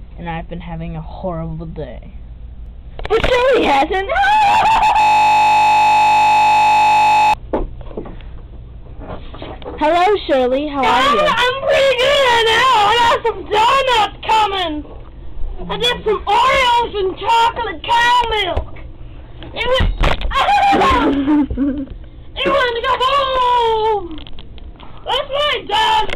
and I've been having a horrible day. But Shirley hasn't! my Hello, Shirley. How are ah, you? I'm pretty good now. I got some donuts coming. I did some Oreos and chocolate cow milk. It was... it went to go home. That's